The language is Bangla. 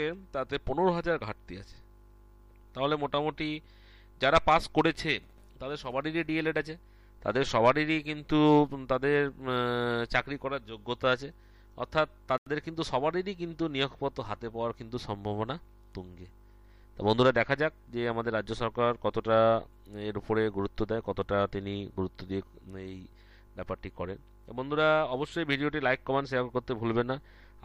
তাতে পনেরো হাজার ঘাটতি আছে তাহলে মোটামুটি যারা পাস করেছে তাদের সবারই ডিএলএড আছে তাদের সবারই কিন্তু তাদের চাকরি করার যোগ্যতা আছে অর্থাৎ তাদের কিন্তু সবারই কিন্তু নিয়োগপত্র হাতে পাওয়ার কিন্তু সম্ভাবনা তুঙ্গে তো বন্ধুরা দেখা যাক যে আমাদের রাজ্য সরকার কতটা এর উপরে গুরুত্ব দেয় কতটা তিনি গুরুত্ব দিয়ে এই ব্যাপারটি করেন বন্ধুরা অবশ্যই ভিডিওটি লাইক কমেন্ট শেয়ার করতে ভুলবেন না